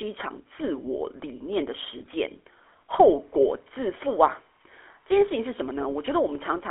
一场自我理念的实践，后果自负啊。这件事情是什么呢？我觉得我们常常